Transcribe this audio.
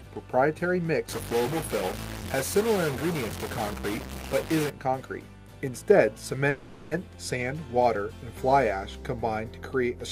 proprietary mix of flowable fill, has similar ingredients to concrete but isn't concrete. Instead, cement, sand, water, and fly ash combine to create a